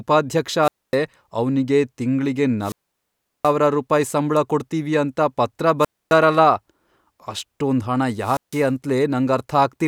ಉಪಾಧ್ಯಕ್ಷ ಅವ್ನಿಗೆ ತಿಂಗ್ಳಿಗೆ ಸಾವರ ರೂಪಾಯ್ ಸಂಬ್ಳ ಕೊಡ್ತೀವಿ ಅಂತ ಪತ್ರ ಬರ್ದಿದಾರಲ, ಅಷ್ಟೊಂದ್ ಹಣ ಅಂತ್ಲೇ ನಂಗರ್ಥ ಆಗ್ತಿಲ್ಲ.